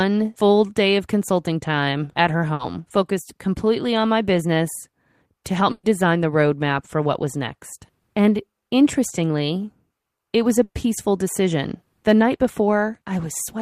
one full day of consulting time at her home, focused completely on my business to help me design the roadmap for what was next. And interestingly, it was a peaceful decision. The night before, I was